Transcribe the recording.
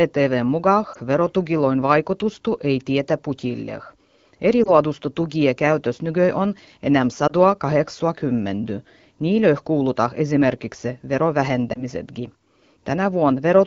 vtv mukaan verotugiloin vaikutustu ei tietä putille. luodustu tugie käytös nykö on enää 180. Niille kuuluta esimerkiksi verovähentämisetkin. Tänä vuonna